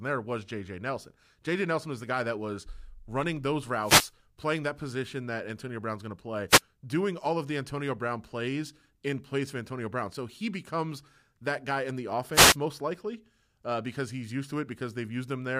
there was JJ Nelson. JJ Nelson was the guy that was running those routes, playing that position that Antonio Brown's going to play, doing all of the Antonio Brown plays in place of Antonio Brown. So he becomes that guy in the offense most likely uh, because he's used to it because they've used him there